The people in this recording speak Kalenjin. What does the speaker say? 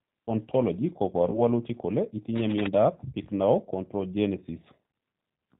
Ontology koporu wolutik kole itinye Miondap Pyknoachondrogenesis.